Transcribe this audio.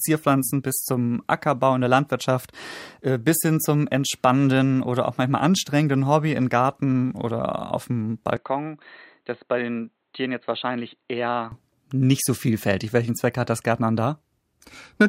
Zierpflanzen bis zum Ackerbau in der Landwirtschaft, äh, bis hin zum entspannenden oder auch manchmal anstrengenden Hobby im Garten oder auf dem Balkon. Das ist bei den Tieren jetzt wahrscheinlich eher nicht so vielfältig. Welchen Zweck hat das Gärtnern da?